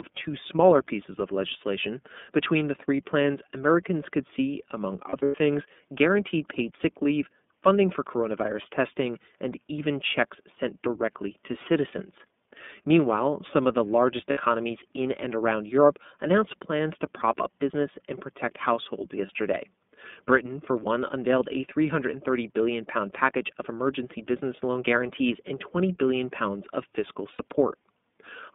of two smaller pieces of legislation. Between the three plans, Americans could see, among other things, guaranteed paid sick leave, funding for coronavirus testing, and even checks sent directly to citizens. Meanwhile, some of the largest economies in and around Europe announced plans to prop up business and protect households yesterday. Britain, for one, unveiled a £330 billion package of emergency business loan guarantees and £20 billion of fiscal support.